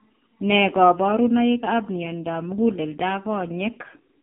Nee kaparunoik ap miondap muguleldo ak konyek